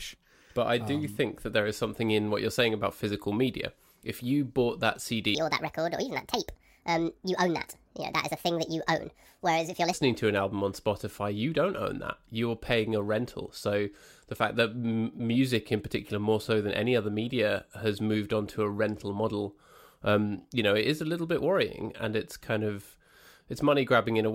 But I do um, think that there is something in what you're saying about physical media. If you bought that CD or that record or even that tape, um, you own that. You know, that is a thing that you own. Whereas if you're listening to an album on Spotify, you don't own that. You're paying a rental. So the fact that m- music, in particular, more so than any other media, has moved on to a rental model, um, you know, it is a little bit worrying, and it's kind of it's money grabbing in a